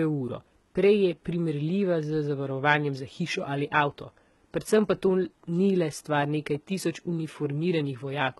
v uro, prej je primerljiva z zavarovanjem za hišo ali avto, predvsem pa to ni le stvar nekaj tisoč uniformiranih vojakov,